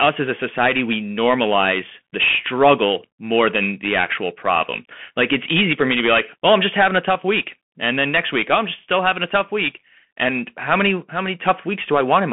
us as a society we normalize the struggle more than the actual problem like it's easy for me to be like well i'm just having a tough week and then next week oh, i'm just still having a tough week and how many how many tough weeks do i want in